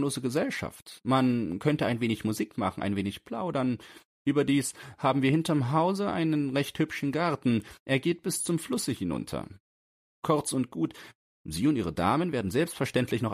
Gesellschaft. Man könnte ein wenig Musik machen, ein wenig plaudern. Überdies haben wir hinterm Hause einen recht hübschen Garten. Er geht bis zum Flusse hinunter. Kurz und gut, Sie und Ihre Damen werden selbstverständlich noch